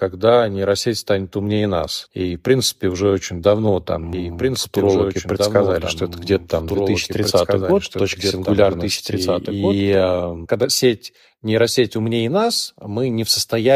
когда нейросеть станет умнее нас. И, в принципе, уже очень давно там футурологи предсказали, что это где-то там 2030 год, в точке сингулярности. И э, когда сеть нейросеть умнее нас, мы не в состоянии